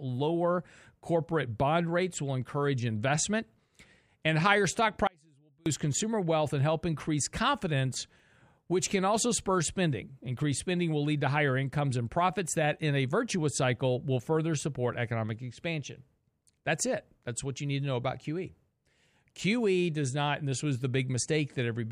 Lower corporate bond rates will encourage investment. And higher stock boost consumer wealth and help increase confidence, which can also spur spending. Increased spending will lead to higher incomes and profits that, in a virtuous cycle, will further support economic expansion. That's it. That's what you need to know about QE. QE does not, and this was the big mistake that everybody